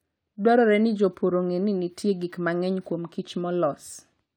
Dwarore ni jopur ong'e ni nitie gik mang'eny kuom kich molos.